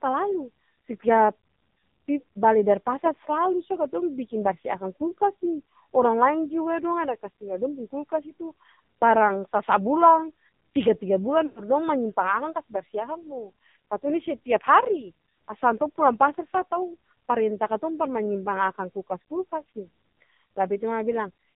talalu setiap pi bale dari pasar slalu sa katong biking barsi akang kulkas nih, orang laeng jua dong ada kastinggal akang dong pung kulkas itu barang sa-sabulang tiga tiga bulan baru dong manyimpang akang kasi barsi akang mo, katong nih setiap hari, asal antua pulang pasar sa tau parinta katong par manyimpang akang kulkas kulkas ni. lah beta mama bilang